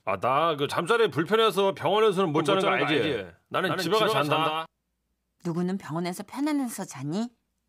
아, 나 그 잠자리 불편해서 병원에서는 못 자는 거 알지? 나는 집에 가 잔다. 누구는 병원에서 편안해서 자니?